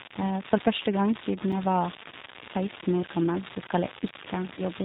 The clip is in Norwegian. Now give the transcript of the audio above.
For første gang siden jeg var seksten år gammel, så skal jeg ikke jobbe i